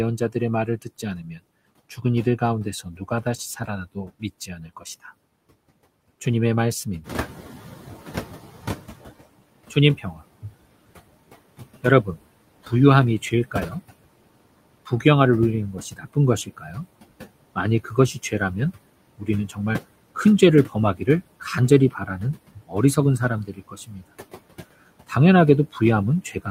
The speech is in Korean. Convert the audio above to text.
예언자들의 말을 듣지 않으면 죽은 이들 가운데서 누가 다시 살아나도 믿지 않을 것이다. 주님의 말씀입니다. 주님 평화. 여러분, 부유함이 죄일까요? 부경화를 누리는 것이 나쁜 것일까요? 만일 그것이 죄라면 우리는 정말 큰 죄를 범하기를 간절히 바라는 어리석은 사람들일 것입니다. 당연하게도 부유함은 죄가 아니라